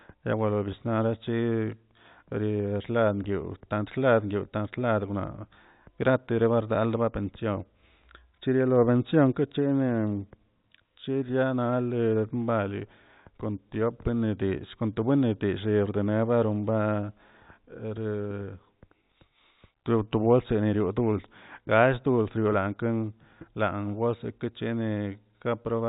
yawari liloshnadi re renshlangdiuꞌ axtlandyiugꞌ ladgbna gratere bardal pension chilo lobension chenen chechianale mbale kon tiop benedishkə to buenetexee tenebarumba taw to bolsane odulsh gall dulsh yolankə lan wakesechenn ne ka probalo